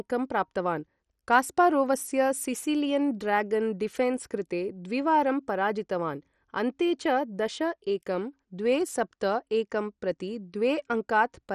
अङ्कं प्राप्तवान्, कास्पारोवस्य सिसिलियन् ड्र्यागन् डिफेन्स् कृते द्विवारं पराजितवान्, अन्ते च दश एकं द्वे सप्त एकं प्रति द्वे अङ्कात्